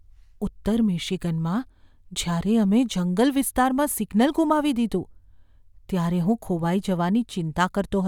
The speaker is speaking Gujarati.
ઉત્તર મિશિગનમાં જ્યારે અમે જંગલ વિસ્તારમાં સિગ્નલ ગુમાવી દીધું, ત્યારે હું ખોવાઈ જવાની ચિંતા કરતો